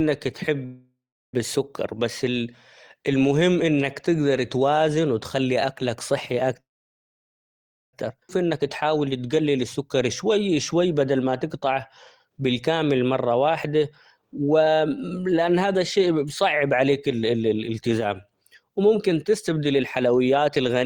إنك تحب السكر ،بس المهم إنك تقدر توازن، وتخلي أكلك صحي أكتر إنك تحاول تقلل السكر شوي شوي بدل ما تقطع بالكامل مرة واحدة و لأن هذا الشيء صعب عليك -ال-الالتزام ،وممكن تستبدل الحلويات الغنية